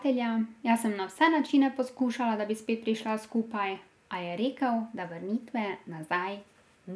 jaz sem na vse načine poskušala, da bi spet prišla skupaj, a je rekel, da vrnitve nazaj